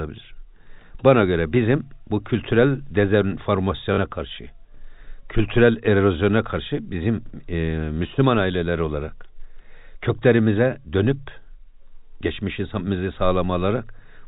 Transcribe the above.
yapılabilir? Bana göre bizim bu kültürel dezenformasyona karşı, kültürel erozyona karşı bizim e, Müslüman aileler olarak köklerimize dönüp geçmişimizi sağlamalarak. sağlam